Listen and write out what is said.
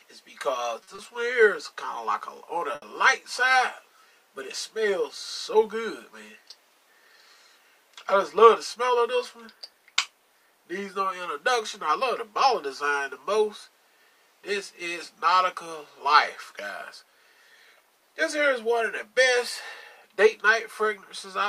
is because this one here is kind of like a, on the light side, but it smells so good, man. I just love the smell of this one. These no introduction. I love the bottle design the most. This is Nautica Life, guys. This here is one of the best date night fragrances, I